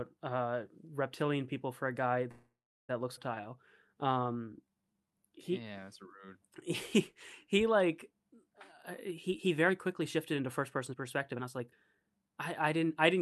uh reptilian people for a guy that looks reptile um he, yeah, that's rude. He, he like he he very quickly shifted into first person's perspective, and I was like, I, I didn't I didn't